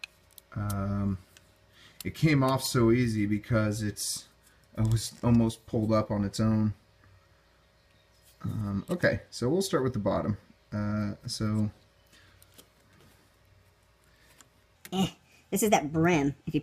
Um, it came off so easy because it's it was almost pulled up on its own. Um, okay, so we'll start with the bottom. Uh, so, eh, this is that brim. If you